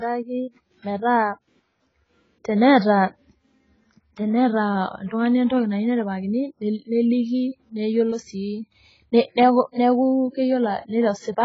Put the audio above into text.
aitobiraki metaa teneeta, teneeta oltung'ani entoki nayieu neripakini neliki neyiolo sii neeku keyiolo neiro sipat